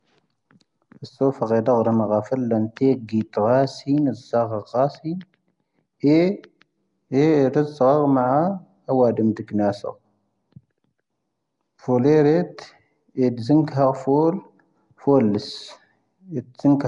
ⵙoⴼⴰ ⵇⴻ ⴷⵀⴰ ⵔⴰ ⵎⴰⴳⴰⴼⵉⵍ ⵍⴰⵏ ⵜⴻⴳⴳⵉⵜⵡⴰⴰⵙⵉⵏ, ⴰⵍ-ⵣⴰⵇⴰ ⵇⴰⵙⵉⵏ. ⴻ, ⴻ ⵔⵉⵣⵙⴰⵔ ⵎⴰ'ⴰ ⴰⵡⴰⴷⵉⵎ ⴷⵉ ⴽⵏⴰⵙⴰ. ⴼⵓⵍⵉⵔⴻⵜ, ⴻⴷ ⵣⵉⵏⴽⵀⴰ ⴼⵓⵍ, ⴼⵓⵍ ⵍⵉⵙ. ⴻⴷ ⵣⵉⵏⴽⵀⴰ